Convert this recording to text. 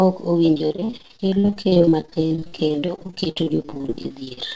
ok owinjore kelo keyo matin kendo keto jopur e dhier.